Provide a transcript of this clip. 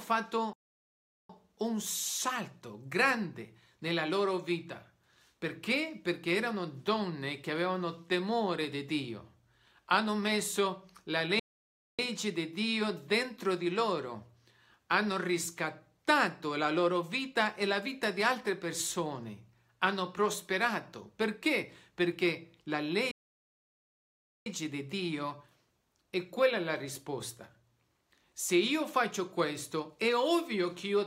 fatto un salto grande nella loro vita. Perché? Perché erano donne che avevano temore di Dio. Hanno messo la legge di Dio dentro di loro. Hanno riscattato tanto la loro vita e la vita di altre persone hanno prosperato. Perché? Perché la legge di Dio è quella la risposta. Se io faccio questo, è ovvio che io